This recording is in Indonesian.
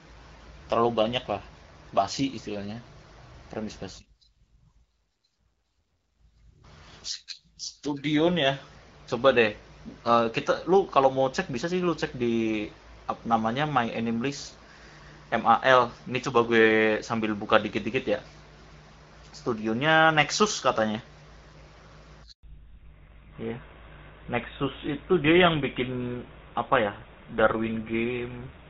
Terlalu banyak lah. Basi istilahnya. Premis basi. Studion ya. Coba deh. eh, kita lu kalau mau cek bisa sih lu cek di ap- namanya My Anime List MAL. Ini coba gue sambil buka dikit-dikit ya. Studionya Nexus katanya. Iya. Nexus itu dia yang bikin apa ya? Darwin Game.